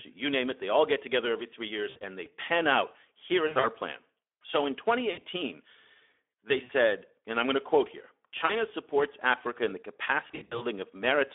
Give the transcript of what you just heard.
you name it. They all get together every three years and they pen out here is our plan. So in 2018, they said, and I'm going to quote here China supports Africa in the capacity building of maritime